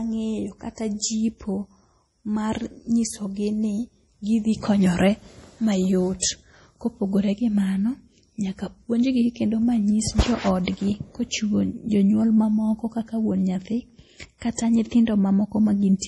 ng'eyo, kata jipo mar nyisogi ni gidhi konyore mayot. Kopogore gi mano, nyaka puonjgi kendo manyis jo odgi kochiwo jonyuol ma moko kaka wuon nyathi kata nyithindo ma moko ma gintiere